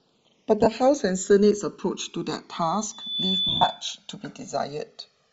but the House and Senate's approach to that task leave much to be desired